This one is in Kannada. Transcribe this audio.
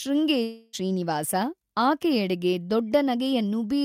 ಶೃಂಗೇರಿ ಶ್ರೀನಿವಾಸ ಆಕೆಯಡೆಗೆ ದೊಡ್ಡ ನಗೆಯನ್ನು